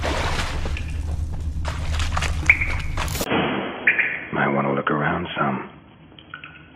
some.